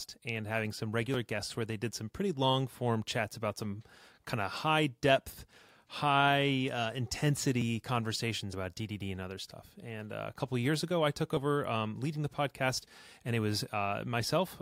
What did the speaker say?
and having some regular guests where they did some pretty long form chats about some kind of high depth high uh, intensity conversations about DDD and other stuff. And uh, a couple years ago, I took over um, leading the podcast, and it was uh, myself,